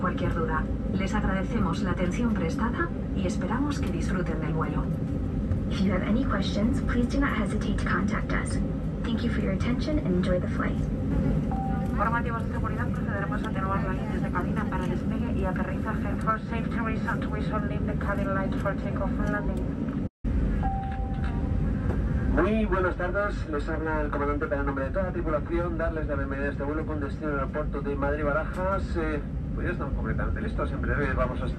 cualquier duda. Les agradecemos la atención prestada y esperamos que disfruten del vuelo. If you have any questions, please do not hesitate to contact us. Thank you for your attention and enjoy the flight. Por motivos de seguridad procederemos a atenuar las líneas de cabina para despegue y aterrizaje. For safety reasons, we shall leave the cabin light for takeoff and landing. Y buenas tardes, les habla el comandante para nombre de toda la tripulación, darles la bienvenida a este vuelo con destino al aeropuerto de Madrid Barajas. Eh, pues ya estamos completamente listos, en breve vamos a